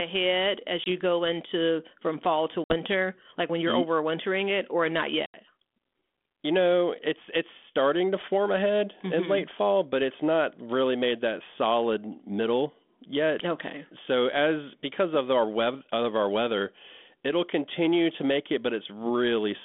a head as you go into from fall to winter, like when you're mm-hmm. overwintering it, or not yet? You know, it's it's starting to form a head mm-hmm. in late fall, but it's not really made that solid middle yet. Okay. So as because of our web of our weather, it'll continue to make it, but it's really